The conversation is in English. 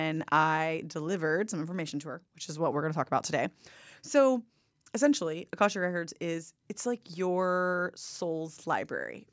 I delivered some information to her, which is what we're going to talk about today. So essentially, Akashic Records is it's like your soul's library,